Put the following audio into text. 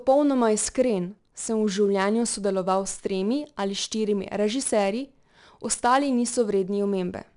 popolnoma iskren, sem v življenju sodeloval s tremi ali štirimi režiserji, ostali niso vredni omembe.